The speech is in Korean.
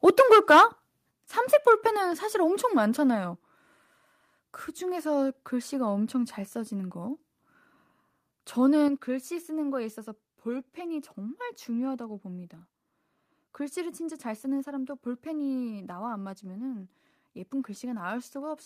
어떤 걸까? 삼색 볼펜은 사실 엄청 많잖아요. 그 중에서 글씨가 엄청 잘 써지는 거. 저는 글씨 쓰는 거에 있어서 볼펜이 정말 중요하다고 봅니다. 글씨를 진짜 잘 쓰는 사람도 볼펜이 나와 안맞으면 예쁜 글씨가 나올 수가